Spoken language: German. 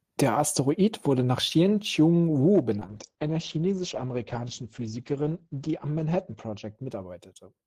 Der Asteroid wurde nach Chien-Shiung Wu benannt, einer chinesisch-amerikanischen Physikerin, die am Manhattan-Projekt mitarbeitete.